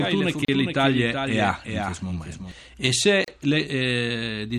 hai le fortune che l'Italia ha in questo momento. E se le eh,